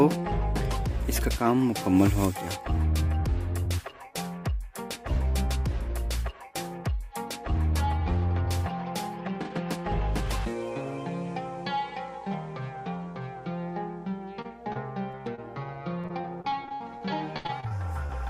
को इसका काम मुकम्मल हो गया